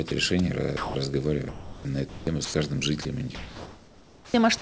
решение, разговаривая на эту тему с каждым жителем индивидуально. Все масштабы